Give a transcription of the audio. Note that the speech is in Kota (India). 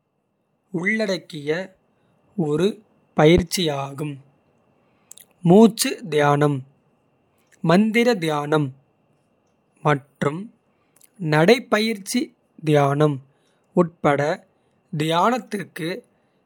உள்ளடக்கிய ஒரு பயிற்சியாகும். மூச்சு தியானம் மந்திர தியானம் மற்றும் நடைபயிற்சி. தியானம் உட்பட தியானத்திற்கு